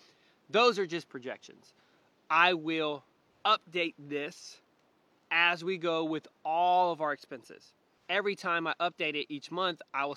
those are just projections. I will update this as we go with all of our expenses. Every time I update it each month, I will